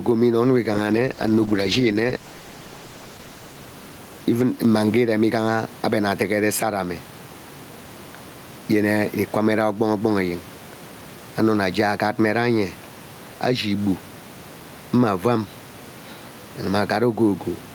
nwe inoin we ighane ano gwood ayinime even mange iremina ebe nne degereme sara me yene ikwaa rai ogboho ogboho eyen ano ana gee agat me ranye ashi igbu mme avam anuwa aget ogogo